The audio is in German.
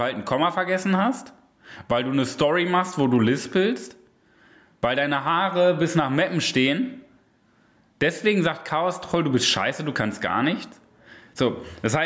halt ein Komma vergessen hast? Weil du eine Story machst, wo du lispelst? Weil deine Haare bis nach Meppen stehen? Deswegen sagt Chaos Troll, du bist scheiße, du kannst gar nichts? So, das